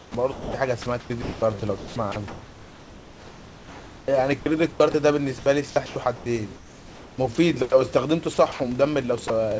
برضو في حاجه اسمها كريدت كارد لو تسمع عنها يعني الكريدت كارد ده بالنسبه لي سلاح ذو حدين مفيد لو استخدمته صح ومدمر لو س...